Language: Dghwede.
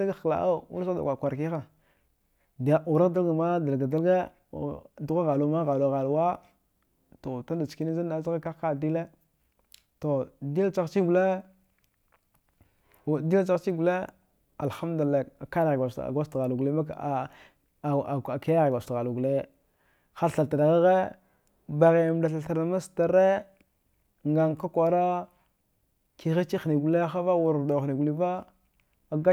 klwa. au wurachaghda kwarkiha, wuraghda dalgma dalgadalga, dughu ghalwama ghalwaghalwa to tunda tchini zanna. a zgha kaghkaɗ dile to dilchaghchi gole, dilchaghchi gole alhamdullai akaragi gwadjgaft ghalwa gole mak. a a kyayaghi gwadjgaft ghalwa dole har thatarghaghe, baghimdacha tharmas tare ngana kwakwara kihachi hni gole hava wurrdau hni goliva